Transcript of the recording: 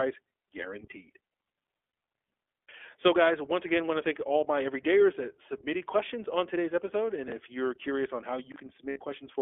price guaranteed. So, guys, once again, want to thank all my everydayers that submitted questions on today's episode. And if you're curious on how you can submit questions